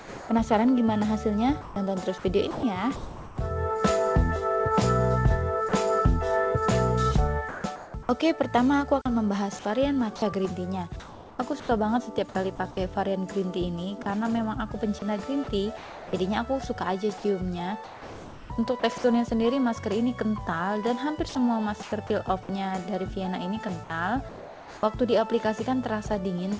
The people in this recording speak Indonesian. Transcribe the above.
Penasaran gimana hasilnya? Tonton terus video ini ya Oke, pertama aku akan membahas varian matcha green tea-nya. Aku suka banget setiap kali pakai varian green tea ini karena memang aku pencinta green tea, jadinya aku suka aja ciumnya. Untuk teksturnya sendiri masker ini kental dan hampir semua masker peel off-nya dari Vienna ini kental. Waktu diaplikasikan terasa dingin